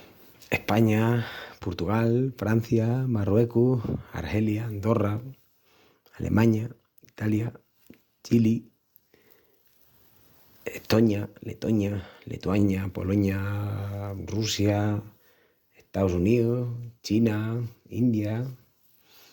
España, Portugal, Francia, Marruecu, Argelia, Andorra, Alemaña, Italia, Chili, Estoña, Letoña, Letuaña, Poloña, Russia, Estaus Uníus, China, India,